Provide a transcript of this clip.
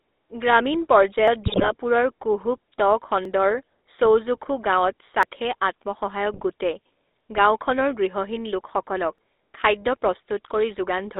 গ্ৰামীণ পৰ্যায়ত ডিমাপুৰৰ কুহুব ট খণ্ডৰ ছৌজুখু গাওঁত ছাখে আত্মসহায়ক গোটে গাওঁখনৰ গৃহহীন লোকসকলক খাদ্য প্ৰস্তুত কৰি যোগান